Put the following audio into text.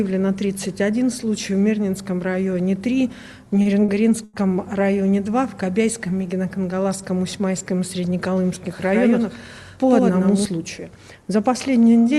выявлено 31 случай, в Мирнинском районе 3, в Неренгаринском районе 2, в Кобяйском, Мегино-Кангаласском, Усьмайском и Среднеколымских районах по одному случаю. За последнюю